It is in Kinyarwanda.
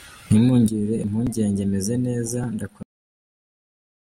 Ntimungirire impungenge, meze neza, ndakomeye nk’uko